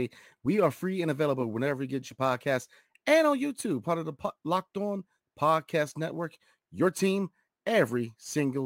We are free and available whenever you get your podcast and on YouTube, part of the po- Locked On Podcast Network. Your team every single